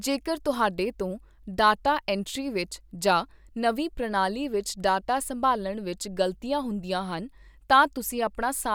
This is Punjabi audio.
ਜੇਕਰ ਤੁਹਾਡੇ ਤੋਂ ਡਾਟਾ ਐਂਟਰੀ ਵਿੱਚ ਜਾਂ ਨਵੀਂ ਪ੍ਰਣਾਲੀ ਵਿੱਚ ਡਾਟਾ ਸੰਭਾਲਣ ਵਿੱਚ ਗ਼ਲਤੀਆਂ ਹੁੰਦੀਆਂ ਹਨ, ਤਾਂ ਤੁਸੀਂ ਆਪਣਾ